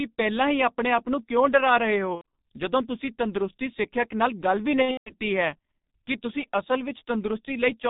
ਪਹਿਲਾਂ ਹੀ ਆਪਣੇ ਆਪ ਨੂੰ ਕਿਉਂ ਡਰਾ ਰਹੇ ਹੋ ਜਦੋਂ ਤੁਸੀਂ ਤੰਦਰੁਸਤੀ ਸਿੱਖਿਅਕ ਨਾਲ ਗੱਲ ਵੀ ਨਹੀਂ ਕੀਤੀ ਹੈ ਕੀ ਤੁਸੀਂ ਅਸਲ ਵਿੱਚ ਤੰਦਰੁਸਤੀ ਲਈ